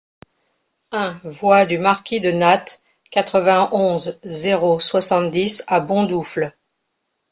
un voie du Marquis de Nattes, quatre-vingt-onze, zéro soixante-dix à Bondoufle